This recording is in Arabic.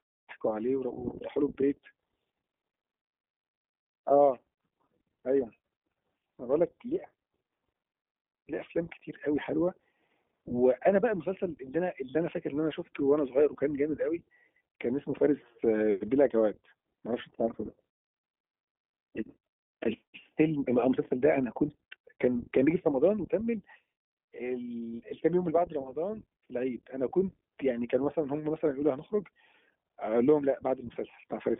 ضحكوا عليه ور- وراحوا له البيت اه ايوه انا بقول لك ليه ليه افلام كتير قوي حلوه وانا بقى المسلسل اللي انا اللي انا فاكر ان انا شفته وانا صغير وكان جامد قوي كان اسمه فارس آه، بلا جواد ما اعرفش انت تعرفه ده الفيلم المسلسل ده انا كنت كان كان بيجي في رمضان وكمل ال- الكام يوم اللي بعد رمضان في العيد انا كنت يعني كانوا مثلا هم مثلا يقولوا هنخرج اقول لهم لا بعد المسلسل بتاع فارس